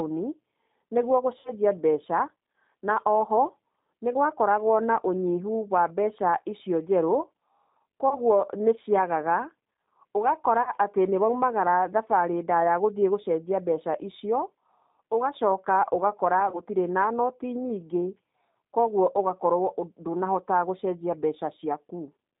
taũni nĩguo gũcenjia mbeca na o ho nĩ gwakoragwo na ũnyihu wa mbeca icio njerũ. Koguo nĩ ciagaga, ũgakora atĩ nĩ woimagara thabarĩ ndaya gũthiĩ gũcenjia mbeca icio, ũgacoka ũgakora gũtirĩ na noti nyingĩ, koguo ũgakorwo ndũnahota gũcenjia mbeca ciaku.